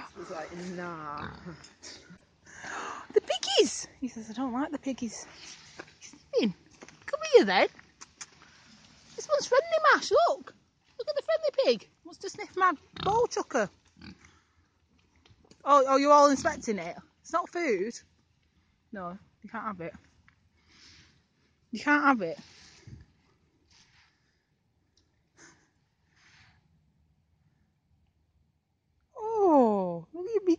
Casper's like, nah. the piggies! He says, I don't like the piggies. He's come here then. This one's friendly mash, look. Look at the friendly pig. Wants to sniff my ball chucker. Oh, oh, you're all inspecting it? It's not food. No, you can't have it. You can't have it. Oh, look at your big